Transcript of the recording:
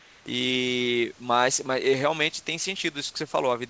E mas, mas e realmente tem sentido isso que você falou. A vida